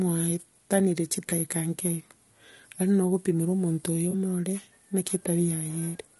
mwae tanire chidakika nke igo, aria nabo okopimera omonto oyio omorore naki etabia yaye ere.